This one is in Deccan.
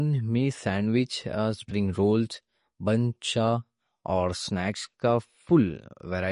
می سینڈوِچ، سپرنگ رولز، بن چا اور سناکس کا فل